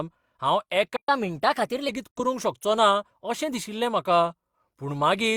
हांव एका मिनटाखातीर लेगीत करूंक शकचो ना, अशें दिशिल्लें म्हाका, पूण मागीर